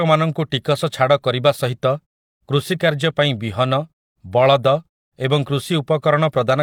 କୃଷକମାନଙ୍କୁ ଟିକସ ଛାଡ଼ କରିବା ସହିତ କୃଷି କାର୍ଯ୍ୟ ପାଇଁ ବିହନ, ବଳଦ ଏବଂ କୃଷି ଉପକରଣ ପ୍ରଦାନ